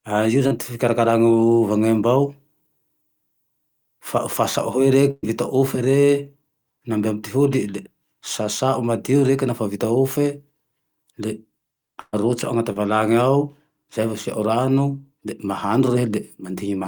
Io zane ty fikaraka vanemba ao, foasa he reke, vita hofy re, nao mbo amy ty hodiy le sasao madio reke naofa vita hofy le arotsao anaty valany ao zay vo asiao rano, le mahandro rehe le nandiny